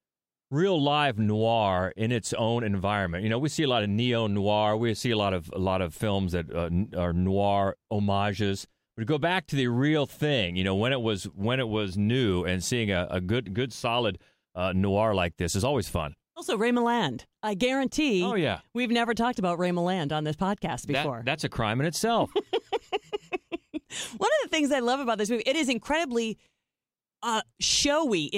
real live noir in its own environment. You know, we see a lot of neo noir. We see a lot of a lot of films that uh, are noir homages. But go back to the real thing. You know, when it was when it was new and seeing a, a good good solid uh, noir like this is always fun. Also, Ray Milland. I guarantee. Oh yeah, we've never talked about Ray Milland on this podcast before. That, that's a crime in itself. One of the things I love about this movie, it is incredibly uh, showy in